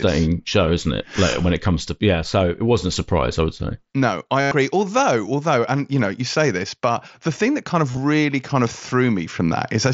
devastating is. show, isn't it? Like, when it comes to yeah, so it wasn't a surprise, I would say. No, I agree. Although, although, and you know, you say this, but the thing that kind of really kind of threw me from that is, as